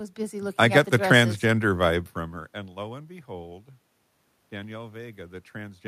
was busy looking. I got the, the transgender vibe from her, and lo and behold, Danielle Vega, the transgender